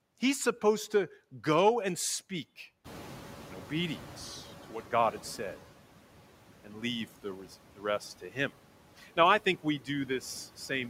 He's supposed to go and speak in obedience to what God had said and leave the, res- the rest to Him. Now, I think we do this same